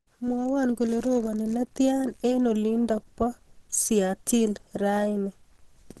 Mwowon kole robani netya eng olindo bo siatl rauni